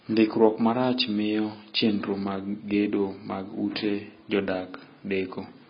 Ndikruok marach miyo chenro mag gedo mag ute jodak deko.